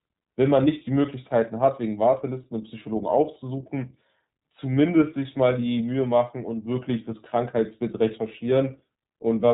wenn man nicht die Möglichkeiten hat, wegen Wartelisten einen Psychologen aufzusuchen, zumindest sich mal die Mühe machen und wirklich das Krankheitsbild recherchieren und was